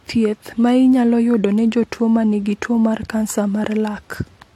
thieth ma inyalo yudo ne jotuwo ma nigi tuwo mar kansa mar lak.